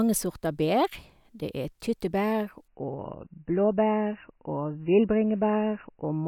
sorter bær, det er tyttebær og blåbær og villbringebær og